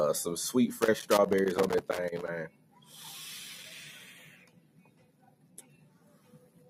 Uh, some sweet fresh strawberries on that thing, man.